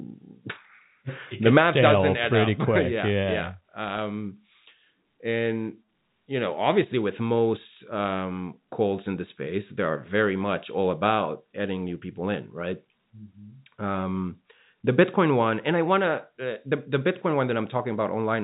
the math doesn't add pretty up quick yeah, yeah, yeah. Um, and you know obviously with most um calls in the space they are very much all about adding new people in right mm-hmm. um the bitcoin one and i want to uh, the, the bitcoin one that i'm talking about online